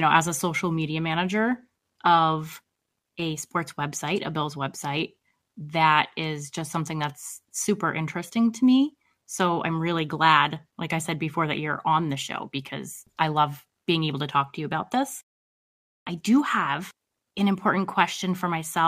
know, as a social media manager of a sports website, a Bills website, that is just something that's super interesting to me. So I'm really glad, like I said before, that you're on the show because I love being able to talk to you about this. I do have an important question for myself